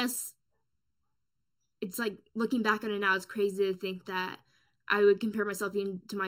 guess it's like looking back on it now, it's crazy to think that I would compare myself even to my